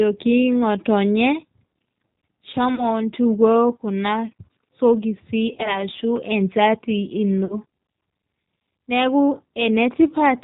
ngotonye shomo ntukuo Kuna sokisi arashu enchati ino. neeku ene tipat